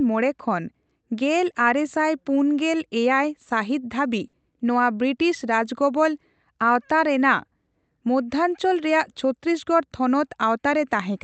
ᱢᱚᱲᱮ ᱠᱷᱚᱱ ᱜᱮᱞᱟᱨᱮᱥᱟᱭ ᱯᱩᱱᱜᱮᱞᱮᱭᱟᱭ ᱥᱟᱹᱦᱤᱛ ᱫᱷᱟᱹᱵᱤᱡ ᱱᱚᱣᱟ ᱵᱨᱤᱴᱤᱥ ᱨᱟᱡᱽᱜᱚᱵᱚᱞ ᱟᱣᱛᱟᱨᱮᱭᱟᱜ ᱢᱚᱫᱽᱷᱟᱚᱧᱪᱚᱞ ᱨᱮᱭᱟᱜ ᱪᱷᱚᱛᱤᱥᱜᱚᱲ ᱛᱷᱚᱱᱚᱛ ᱟᱣᱛᱟᱨᱮ ᱛᱟᱦᱮᱸ